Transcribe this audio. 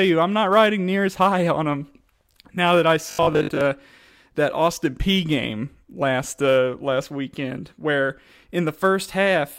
you, I'm not riding near as high on them now that I saw that uh, that Austin Peay game last uh, last weekend, where in the first half,